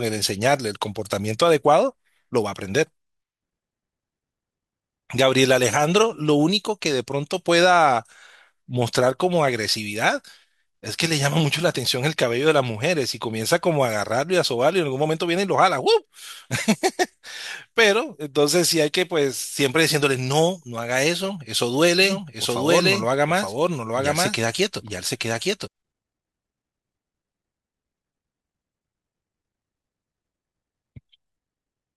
el enseñarle el comportamiento adecuado, lo va a aprender. Gabriel Alejandro, lo único que de pronto pueda mostrar como agresividad es que le llama mucho la atención el cabello de las mujeres y comienza como a agarrarlo y a sobarlo y en algún momento viene y lo jala. ¡uh! Pero entonces sí hay que pues siempre diciéndole, no, no haga eso, eso duele, por favor, no lo haga más. Y ya él se queda quieto.